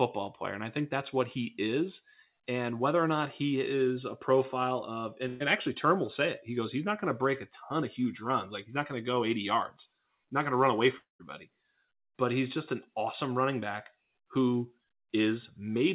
football player. And I think that's what he is. And whether or not he is a profile of, and, and actually, Term will say it. He goes, he's not going to break a ton of huge runs. Like, he's not going to go 80 yards, not going to run away from everybody. But he's just an awesome running back who is made